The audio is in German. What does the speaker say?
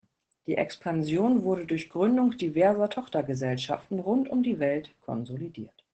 Die Expansion wurde durch Gründung diverser Tochtergesellschaften rund um die Welt konsolidiert.